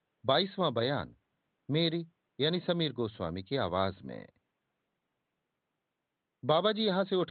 बाईसवां बयान मेरी यानी समीर गोस्वामी की आवाज में बाबा जी यहां से